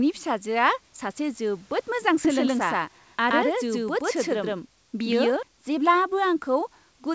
फिसाजोआ सासे जोबोद मोजां सोलोंसा आरो जोबोद सोद्रोम। बियो जेब्लाबो आंखौ